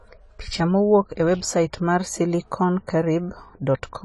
(Picha mowuok e websait mar SiliconCaribe.com)